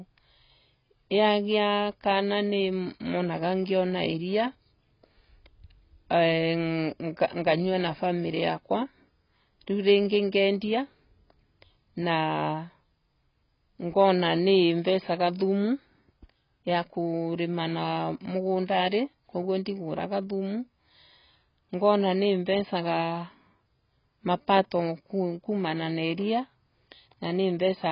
yagia kana nimonaga nyigia iria Eeh nganyua na famiri yakwa. riu ringi ngendia na ngona niivesaga thumu ya kurima mugundari koguo ndiguraga thumu. Ngona niivecaga mapato kumana na iria